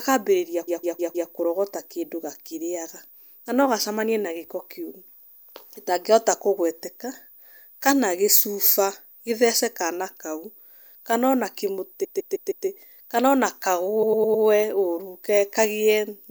gakambĩrĩria kũrogata kĩndĩ gakĩrĩaga. Na no gacamanie na gĩko kĩũru gĩtangĩhota kũgweteka, kana gĩcuba, gĩthece kana kau. Kana ona kĩmũti, kana ona kagũe ũru kagiĩ